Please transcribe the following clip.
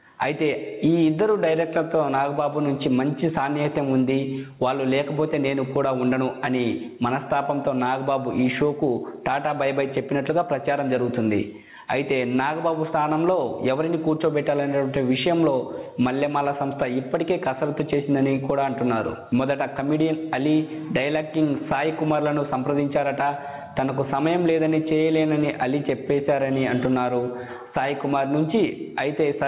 అయితే ఈ ఇద్దరు డైరెక్టర్తో నాగబాబు నుంచి మంచి సాన్నిహిత్యం ఉంది వాళ్ళు లేకపోతే నేను కూడా ఉండను అని మనస్తాపంతో నాగబాబు ఈ షోకు టాటా బై బై చెప్పినట్లుగా ప్రచారం జరుగుతుంది అయితే నాగబాబు స్థానంలో ఎవరిని కూర్చోబెట్టాలనేటువంటి విషయంలో మల్లెమాల సంస్థ ఇప్పటికే కసరత్తు చేసిందని కూడా అంటున్నారు మొదట comedian Ali dialogue king Sai కుమార్లను సంప్రదించారట తనకు సమయం లేదని చేయలేనని అలీ చెప్పేశారని అంటున్నారు సాయి కుమార్ నుంచి అయితే